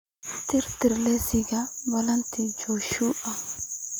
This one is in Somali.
tirtir liiska balanta joshua